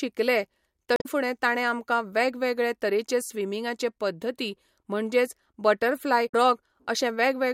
शिकलें फुडें ताणें आमकां वेगवेगळे तरेचे स्विमींगाचे पद्दती म्हणजेच बटरफ्लाय फ्रॉग अशें वेगवेगळे